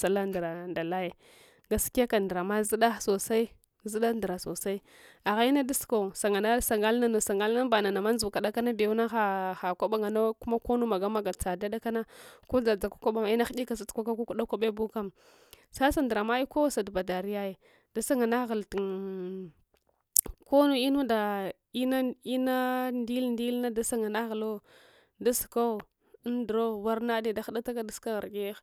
sala ndra nda laye gaskiya kam ndraama zhida sosai agha ina dazka sangahal sanganal sangnal nang sangnal hiba namama andzuka dakana bewa ha ha kwabawo konu maga maga tsada ko dsadsaka kwabana ina hudika sasukwaka kukda kwaba beubagwa sasa ndra ma ai kowa ta badarei daganga naghal konu inun da ina ndd ndilna da sanganan ghal dasko an ndra warnadde da hadataka daska ghrge